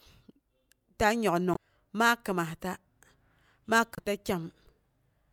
yok nongng ma kɨimasta, ma komasta kyam.